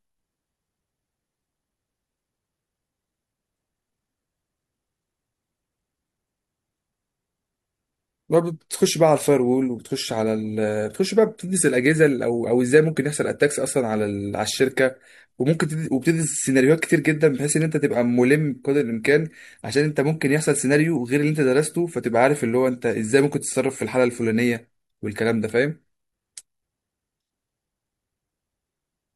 ما بتخش بقى على الفاير وول وبتخش على ال... بتخش بقى بتدرس الاجهزه ال- او او ازاي ممكن يحصل اتاكس اصلا على ال... على الشركه وممكن تدرس... وبتدرس سيناريوهات كتر جدا بحيث ان انت تبقى ملم بقدر الامكان عشان انت ممكن يحصل سيناريو غير اللي انت درسته فتبقى عارف اللي هو انت ازاي ممكن تتصرف في الحاله الفلانيه والكلام ده فاهم